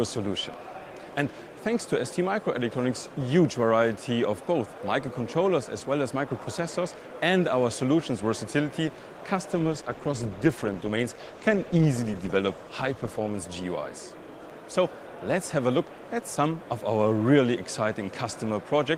solution. And thanks to STMicroelectronics' huge variety of both microcontrollers as well as microprocessors and our solutions versatility, customers across different domains can easily develop high-performance GUIs. So let's have a look at some of our really exciting customer projects